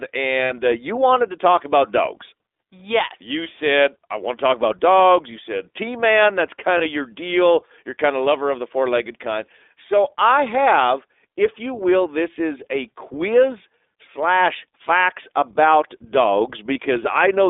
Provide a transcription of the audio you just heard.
And uh, you wanted to talk about dogs. Yes. You said, I want to talk about dogs. You said, T Man, that's kind of your deal. You're kind of lover of the four legged kind. So I have, if you will, this is a quiz slash facts about dogs because I know